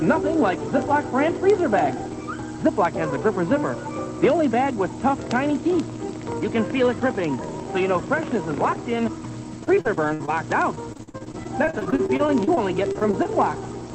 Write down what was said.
nothing like Ziploc brand freezer bags. Ziploc has a gripper zipper, the only bag with tough, tiny teeth. You can feel it gripping, so you know freshness is locked in, freezer burn's locked out. That's a good feeling you only get from Ziploc.